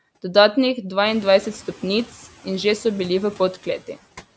Dodatnih dvaindvajset stopnic in že so bili v podkleti.